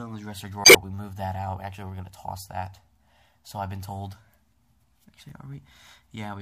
on the dresser drawer, but we moved that out. Actually, we're gonna toss that. So I've been told. Actually, are we? Yeah, we